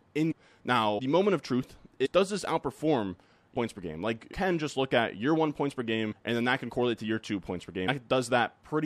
in Now, the moment of truth does this outperform points per game? Like can just look at year 1 points per game and then that can correlate to year two points per game. that does that pretty